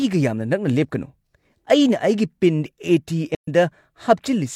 ꯑꯩꯒ ꯌꯥꯝꯅ ꯅꯛꯅ ꯂꯦꯞꯀꯅꯨ! ꯑꯩꯅ ꯑꯩꯒꯤ ꯄꯤꯟ ꯑꯦ. ꯇꯤ. ꯑꯦꯝ. ꯗ ꯍꯥꯞꯆꯤꯜꯂꯤꯁꯤ